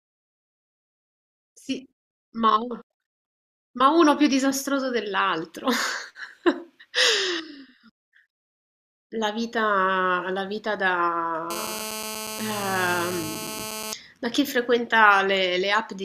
Sì, Ma, ma uno più disastroso dell'altro. La vita, la vita da, ehm, da chi frequenta le, le app di